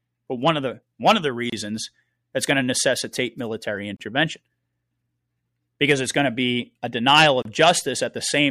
but one of the one of the reasons that's going to necessitate military intervention. Because it's going to be a denial of justice at the same